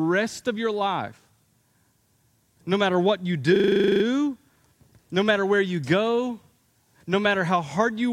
rest of your life, no matter what you do, no matter where you go, no matter how hard you